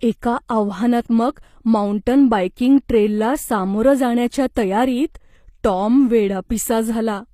एका आव्हानात्मक mountain biking ट्रेलला सामोरं जाण्याच्या तयारीत टॉम वेडापिसा झाला.